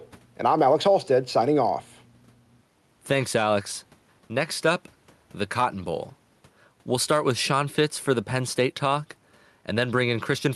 and I'm Alex Halsted signing off. Thanks, Alex. Next up, the Cotton Bowl. We'll start with Sean Fitz for the Penn State talk, and then bring in Christian